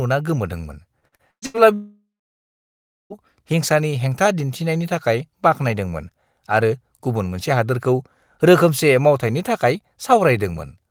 नुना गोमोदोंमोन, जेब्ला हिंसानि हेंथा दिन्थिनायनि थाखाय बाख्नायदोंमोन आरो गुबुन मोनसे हादोरखौ रोखोमसे मावथायनि थाखाय सावरायदोंमोन।